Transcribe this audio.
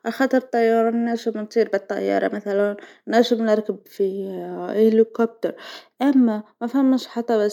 علاخاطر الطيران نجم نطير بالطيراه مثلا، نجم نركب في مروحة، أما ما ثمش حتى